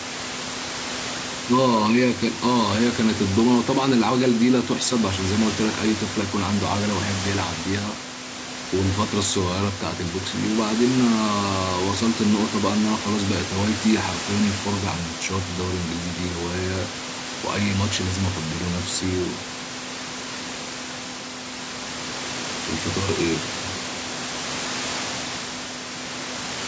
اه هي كان اه هي كانت الضمنه وطبعا العجل دي لا تحسب عشان زي ما قلت لك اي طفل يكون عنده عجله ويحب يلعب بيها والفتره الصغيره بتاعه البوكس دي وبعدين آه، وصلت النقطه بقى ان انا خلاص بقت هوايتي حرفيا الفرجه على الماتشات الدوري الانجليزي دي هوايه واي ماتش لازم افضله نفسي الفطار ايه